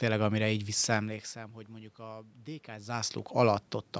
tényleg, amire így visszaemlékszem, hogy mondjuk a DK zászlók alatt ott